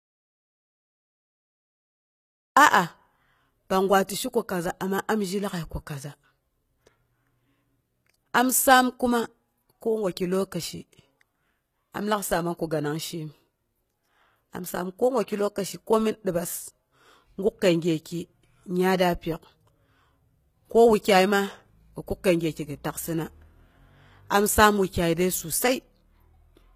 aa pangngwa ti she ko kaza amma am zhe lagai ko kaza. Am saam kuma kogwali lokaci, am lak saamang ko ganang shiem. Am saam ko gwaki lokaci komin dəbas, guk kəi gyeki yaata pyok, ko wukyai ma gi kuku kəi gyeki gi taksɨna, am saam wukyai dəi susai,